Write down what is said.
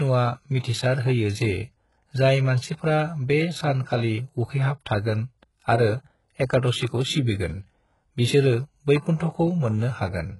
मिथिसार होयो जे जाय मानसिफ्रा बे सान खालि उखैहाब थागोन आरो एकादशीखौ सिबिगोन, बिसोरो वैकुंठखौ मोननो हागोन।